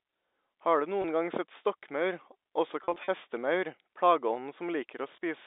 Har du noen gang sett stokkmaur, også kalt hestemaur, plageånden som liker å spise